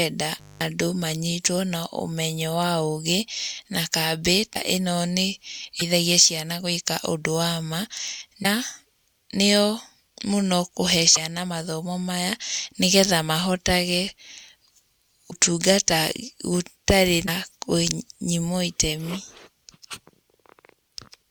kwenda andũ manyitwo na ũmenyo wa ũgĩ, na kambĩ ĩno ĩteithagia ciana gwĩka ũndũ wa ma. nĩo mũno kũhe ciana mathomo maya nĩgetha mahotage ũtungata gũtarĩ kũnyimwo itemi.